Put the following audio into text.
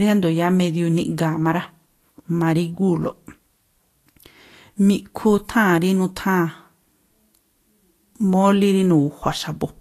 riándo̱ yáá medio niꞌga̱a̱ má rá, ma̱rígúu̱lo, mi̱ꞌkhu tháa̱n rí nutháa̱n mólíꞌ rí nugu̱jua̱ xa̱bu̱.